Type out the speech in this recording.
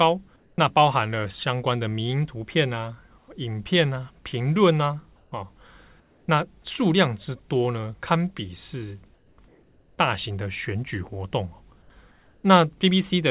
高，那包含了相关的迷因图片啊、影片啊、评论啊，啊，那数量之多呢，堪比是大型的选举活动。那 BBC 的